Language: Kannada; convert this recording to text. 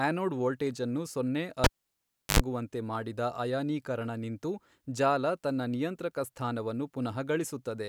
ಆ್ಯನೋಡ್ ವೋಲ್ಟೇಜನ್ನು ಸೊನ್ನೆ ಋಣವಾಗುವಂತೆ ಮಾಡಿದ ಅಯಾನೀಕರಣ ನಿಂತು ಜಾಲ ತನ್ನ ನಿಯಂತ್ರಕ ಸ್ಥಾನವನ್ನು ಪುನಃಗಳಿಸುತ್ತದೆ.